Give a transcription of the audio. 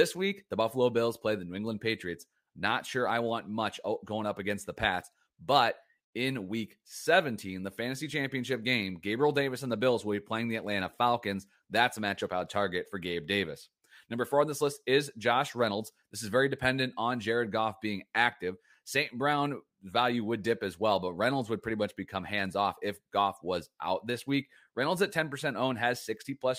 this week the Buffalo Bills play the New England Patriots. Not sure I want much oh, going up against the Pats, but in week 17, the fantasy championship game, Gabriel Davis and the Bills will be playing the Atlanta Falcons. That's a matchup out target for Gabe Davis. Number four on this list is Josh Reynolds. This is very dependent on Jared Goff being active. St. Brown value would dip as well, but Reynolds would pretty much become hands off if Goff was out this week. Reynolds at 10% own has 60 plus